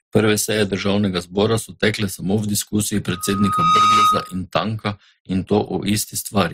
Prve seje državnega zbora so tekle samo v diskusiji predsednika Brgleza in Tanka, in to o isti stvari.